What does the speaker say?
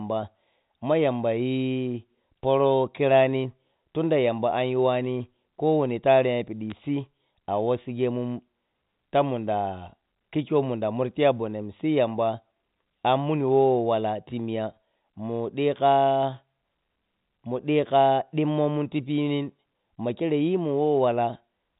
yamba ma yamba yi poro khirani tunda yaruba an yuwani kourani taran yapiɗi si a wassigemun ta munda khikkyeiyi wo munda muri tiya bonnehn si yamba an mun wo wala li miya, mu ɗikha muɗi kha ɗimmomun ti pinin ma kyereh yi mun wo wala